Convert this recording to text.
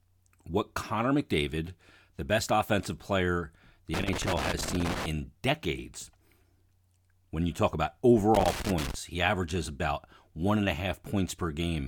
what Connor McDavid, the best offensive player the NHL has seen in decades, when you talk about overall points, he averages about one and a half points per game